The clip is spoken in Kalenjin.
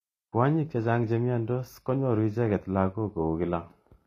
Kwonyik chechang chemnyandos konyoru icheket lakok kou kila.